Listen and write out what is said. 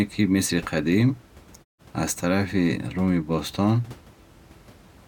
ки Мисри Қадим аз тарафи Рими Бостон